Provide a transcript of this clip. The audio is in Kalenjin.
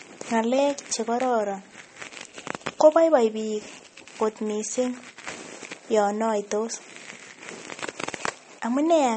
ngalek che kororon koboiboi biik kot mising yon naitos. Amune